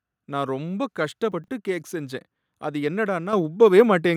நான் ரொம்ப கஷ்டப்பட்டு கேக் செஞ்சேன், அது என்னடான்னா உப்பவே மாட்டேங்குது.